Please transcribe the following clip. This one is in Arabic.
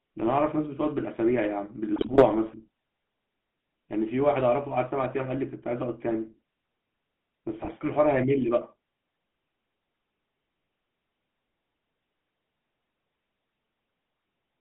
ده انا اعرف ناس بتقعد بالاسابيع يا عم بالاسبوع مثلا يعني في واحد اعرفه قعد سبع ايام قال لي كنت عايز اقعد تاني بس حسيت ان الحوار هيمل بقى